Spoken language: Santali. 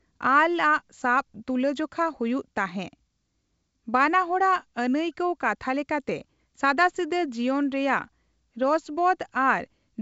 ᱟᱞ ᱟᱜ ᱥᱟᱣ ᱛᱩᱞᱟᱹᱡᱚᱠᱷᱟ ᱦᱩᱭᱩᱜ ᱛᱟᱦᱮᱜ ᱾ ᱵᱟᱱᱟᱦᱚᱲᱟᱜ ᱟᱱᱟᱹᱭᱠᱟᱣ ᱠᱟᱛᱷᱟ ᱞᱮᱠᱟᱛᱮ ᱥᱟᱫᱟᱥᱤᱫᱟᱹ ᱡᱤᱭᱚᱱ ᱨᱮᱭᱟᱜ ᱨᱚᱥᱵᱚᱫ ᱟᱨ